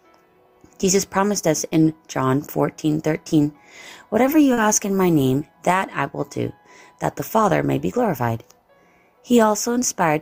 Jesus promised us in John 14 13, Whatever you ask in my name, that I will do, that the Father may be glorified. He also inspired